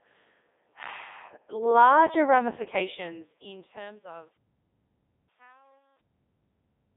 larger ramifications in terms of how